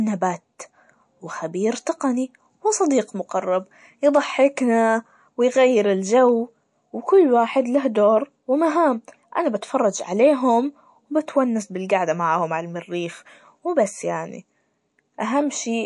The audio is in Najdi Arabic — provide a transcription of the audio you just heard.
نبات, وخبير تقني, وصديق مقرب يضحكنا ويغير الجو, وكل واحد له دور ومهام, أنا بتفرج عليهم, وباونس بالجعدة معاهم عالمريخ, وبس يعني, أهم شي